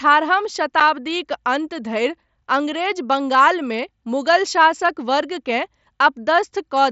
अठारहम शताब्दीक अन्त धरि, अङ्ग्रेज बङ्गालमे, मुगल शासक वर्गकेँ अपदस्थकऽ